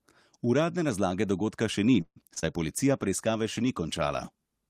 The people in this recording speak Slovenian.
Uradne razlage dogodka še ni, saj policija preiskave še ni končala.